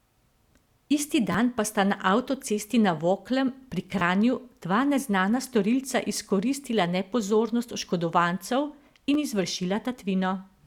Isti dan pa sta na avtocesti na Voklem pri Kranju dva neznana storilca izkoristila nepozornost oškodovancev in izvršila tatvino.